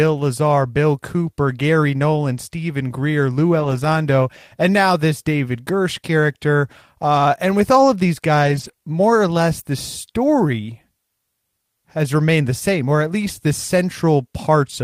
Bill Lazar, Bill Cooper, Gary Nolan, Steven Greer, Lou Elizondo, and now this David Gersh character. Uh, and with all of these guys, more or less the story has remained the same, or at least the central parts